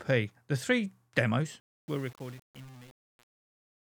The three demos were recorded in mid February